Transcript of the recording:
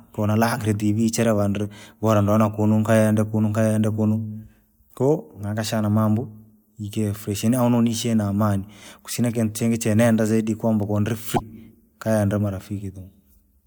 kona lakile tv chila vandru, wala nganakununkaya yenda kuno. Koo nakashana mambo, ike freshi, naona unishe na amani, kusina kintu chingi che nenda zaidi kwaba kondri free, kaenda marafiki tuku.